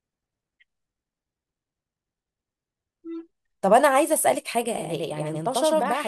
طب انا عايزه اسالك حاجه يا الاء يعني انتشر بقى